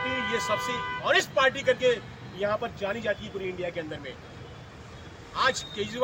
ये सबसे honest party करके यहाँ पर जानी जाती है पूरी इंडिया के अंदर में आज केजरीवाल